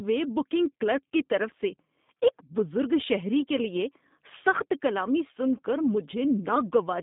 booking clerk کی طرف سے ایک بزرگ شہری کے لیے سخت کلامی سن کر مجھے ناگواری